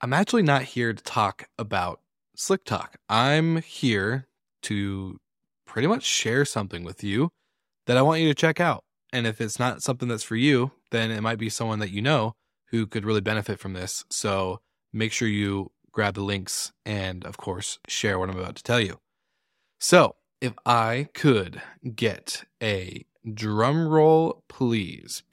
I'm actually not here to talk about Slick Talk. I'm here to pretty much share something with you that I want you to check out. And if it's not something that's for you, then it might be someone that you know who could really benefit from this. So make sure you grab the links and, of course, share what I'm about to tell you. So, if I could get a drum roll, please,